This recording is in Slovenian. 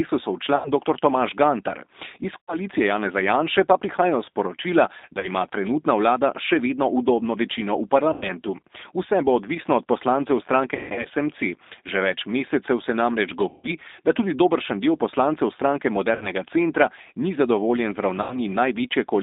desusov član dr. Tomaš Gantar. Iz koalicije Jane Zajanše pa prihajajo sporočila, da ima trenutna vlada še vedno udobno večino v parlamentu. Vse bo odvisno od poslancev stranke SMC. Že več mesecev se namreč govori, da tudi dobršen del poslancev stranke modernega centra ni zadovoljen z ravnanji največje